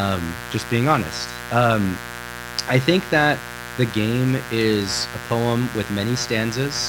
Um, just being honest. Um, I think that the game is a poem with many stanzas.